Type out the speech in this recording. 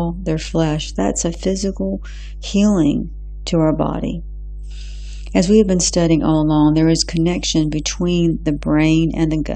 their flesh. That's a physical healing to our body. As we have been studying all along, there is connection between the brain and the